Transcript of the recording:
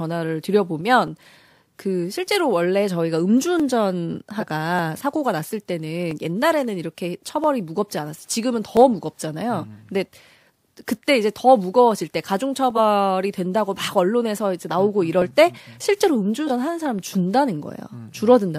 전화를 드려보면 그 실제로 원래 저희가 음주운전 하다가 사고가 났을 때는 옛날에는 이렇게 처벌이 무겁지 않았어요. 지금은 더 무겁잖아요. 음. 근데 그때 이제 더 무거워질 때 가중처벌이 된다고 막 언론에서 이제 나오고 음, 이럴 때 음, 음, 실제로 음주운전 하는 사람 준다는 거예요. 줄어든다는